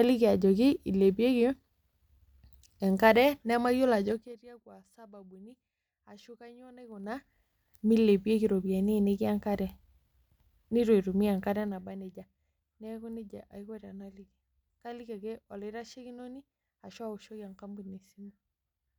naliki ajoki ilepieki enkare nemayiolo ajo ketiakua sababuni ashu kanyio naikuna milepieki iropiani ainei enkare netu aitumia enkare naba nejia neeku nejia aiko tenaliki kaliki ake olaitashekinoni ashu aoshoki enkampuni esimu.